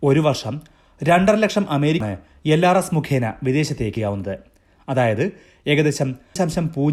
ഒരു വർഷം രണ്ടര ലക്ഷം അമേരിക്കൻ എൽ ആർ എസ് മുഖേന വിദേശത്തേക്ക് ചെയ്യാവുന്നത് അതായത് ഏകദേശം ദശാംശം പൂജ്യം